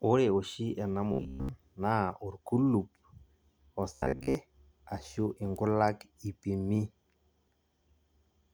ore oshi ena moyian naa orkulup, osarge ashu inkulak ipimi.